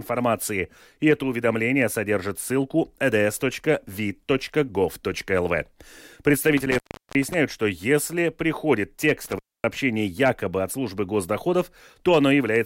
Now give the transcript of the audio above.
информации. И это уведомление содержит ссылку eds.vid.gov.lv. Представители поясняют, что если если приходит текстовое сообщение якобы от службы госдоходов, то оно является